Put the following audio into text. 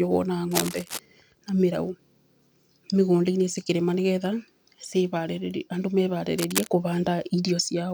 wonaga ng'ombe na mĩraũ mĩgũnda-inĩ cikĩrĩma nĩgetha, andũ meharĩrĩre kũhanda irio ciao